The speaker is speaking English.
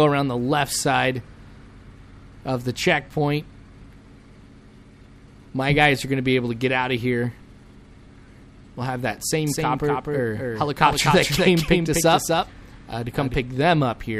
around the left side of the checkpoint my guys are gonna be able to get out of here we'll have that same copper or helicopter that came picked us up uh, to come pick them up here